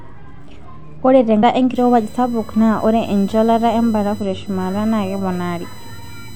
Ore tenkata enkirowuaj sapuk naa ore encholata embarafu teshumata naa keponati.